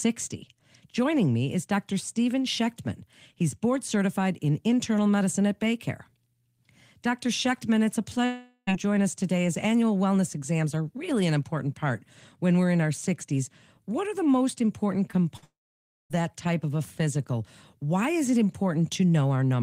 60. Joining me is Dr. Steven Shechtman. He's board certified in internal medicine at Baycare. Dr. Shechtman, it's a pleasure you join us today as annual wellness exams are really an important part when we're in our 60s. What are the most important components that type of a physical? Why is it important to know our